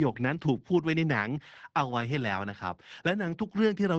โยคนั้นถูกพูดไว้ในหนังเอาไว้ให้แล้วนะครับ และหนังทุกเรื่องที่เรา